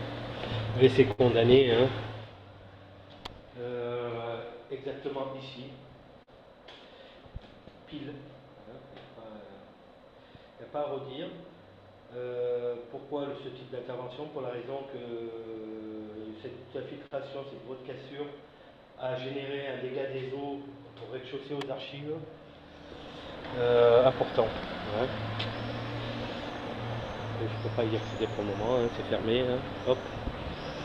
WC condamné. Hein. Euh, exactement ici, pile. Il hein, n'y a pas à redire. Euh, pourquoi ce type d'intervention Pour la raison que euh, cette infiltration, cette grosse cassure, a généré un dégât des eaux pour rez-de-chaussée aux archives euh, important. Je ne peux pas y accéder pour le moment, hein, c'est fermé. Hein. Hop.